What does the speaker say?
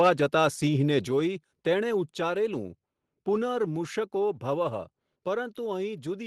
જતા સિંહ ને જોઈ, તેણે ઉચ્ચારેલું, પુન ર્મુષકો ભવઃ પરંતુ અહીં જુદી